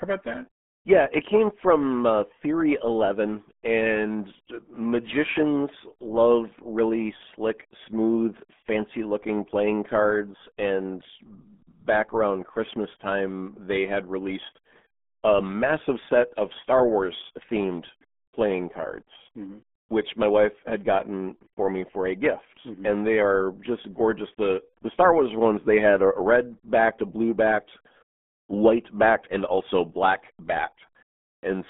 about that yeah, it came from uh, Theory 11, and magicians love really slick, smooth, fancy looking playing cards. And back around Christmas time, they had released a massive set of Star Wars themed playing cards. Mm-hmm which my wife had gotten for me for a gift. Mm-hmm. And they are just gorgeous. The the Star Wars ones, they had a red backed, a blue backed, white backed and also black backed, and